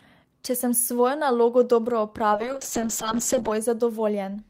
Če sem svojo nalogo dobro opravil, sem sam s seboj zadovoljen.